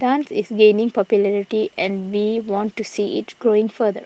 dance is gaining popularity and we want to see it growing further